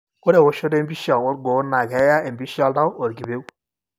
ore eoshoto empicha olgoo na keyaa empisha oltau olkipeu.